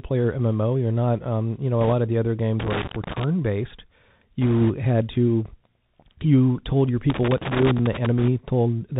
single-player MMO. You're not, um, you know, a lot of the other games were, were turn-based. You had to you told your people what to do and the enemy told them